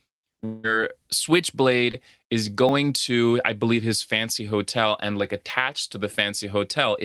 where Switchblade is going to, I believe, his fancy hotel, and like attached to the fancy hotel,